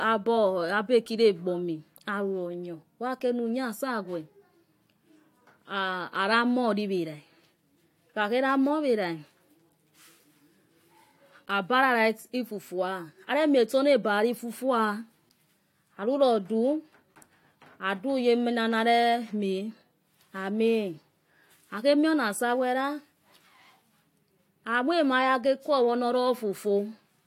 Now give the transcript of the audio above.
kile e. g pome alulo knawi osanii oh. abo kile egpome alulo knnawu on ukhenu knhew asag qlqmole wa wrai ukhqkho lamo wa erai abala fufu ha aremw tsomi nabalafufu ha alulodu. aduge egina nqzemq. amq. ikho khe ma ona aseguue la. omuayegekwo noro fofo ma one asaguue. la. omuayanekwo noro fofo